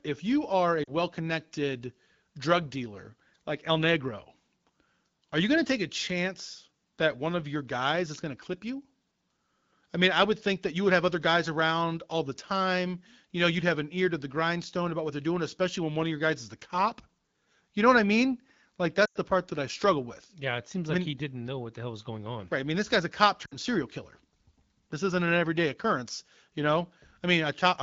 if you are a well connected drug dealer like El Negro, are you going to take a chance that one of your guys is going to clip you? I mean, I would think that you would have other guys around all the time. You know, you'd have an ear to the grindstone about what they're doing, especially when one of your guys is the cop. You know what I mean? Like that's the part that I struggle with. Yeah, it seems I like mean, he didn't know what the hell was going on. Right. I mean, this guy's a cop turned serial killer. This isn't an everyday occurrence, you know? I mean, a, a